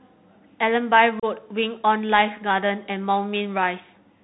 Allenby Road Wing On Life Garden and Moulmein Rise